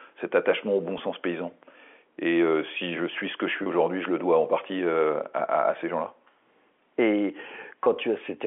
cet attachement au bon sens paysan. Et euh, si je suis ce que je suis aujourd'hui, je le dois en partie à, ces gens-là. Et quand tu as cet